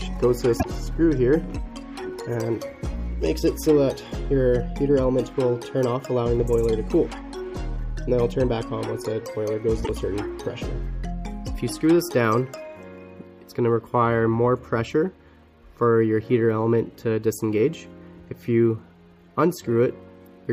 goes to this screw here, and makes it so that your heater element will turn off, allowing the boiler to cool. And then it'll turn back on once the boiler goes a certain pressure. If you screw this down, it's going to require more pressure for your heater element to disengage. If you unscrew it, you're